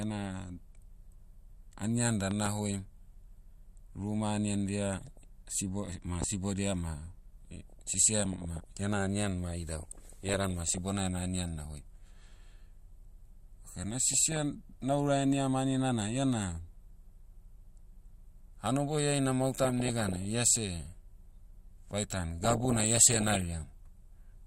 Ena, anian dan na'hoim, ruma anian dia, sibo- eh- ma sibodia ma, sisia ma, iena anian ma idau. Ia dan ma sibona ena anian na'hoi. Okay na sisia na'ura heniam anina na iana, hanoboi ai na'mahutam neganai ia seh, vaitan gabu na ia seh nariam.